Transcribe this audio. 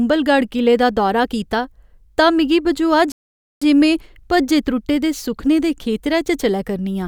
कुंभलगढ़ किले दा दौरा कीता तां मिगी बझोआ जे में भज्जे त्रुट्टे दे सुखनें दे खेतरै च चलै करनी